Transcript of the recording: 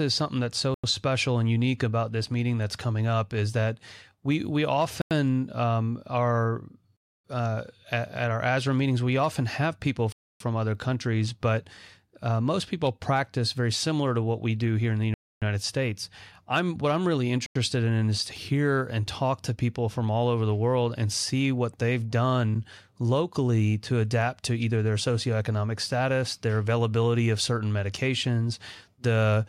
is something that's so special and unique about this meeting that's coming up is that we we often um, are uh, at, at, our ASRA meetings, we often have people from other countries, but uh, most people practice very similar to what we do here in the United States. I'm what I'm really interested in is to hear and talk to people from all over the world and see what they've done locally to adapt to either their socioeconomic status, their availability of certain medications, the